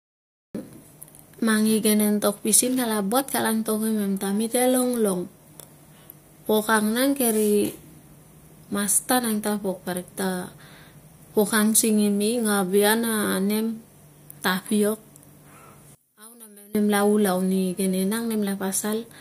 mang igenen tokpisin kala buat kala antok imem ta mite longlong, pok ang nang keri masta nang ta pok, parik ta pok ang singimi ngavia na nem tapiok. Au namem, namem la ulau ni igenen ang. Nemla pasal